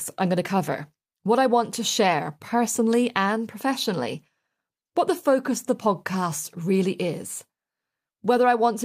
I'm going to cover, what I want to share personally and professionally, what the focus of the podcast really is, whether I want to